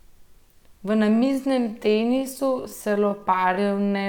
V namiznem tenisu se loparjev ne